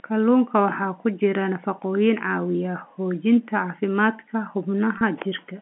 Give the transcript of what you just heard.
Kalluunka waxaa ku jira nafaqooyin caawiya xoojinta caafimaadka xubnaha jirka.